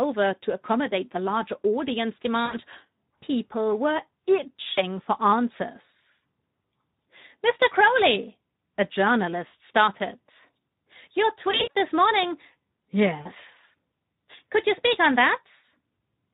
over to accommodate the larger audience demand, people were itching for answers. Mr. Crowley, a journalist started. Your tweet this morning Yes. Could you speak on that?